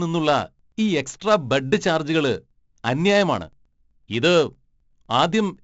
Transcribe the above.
നിന്നുള്ള ഈ extra bed ചാർജ്ജുകള് അന്യായമാണ്. ഇത് ആദ്യം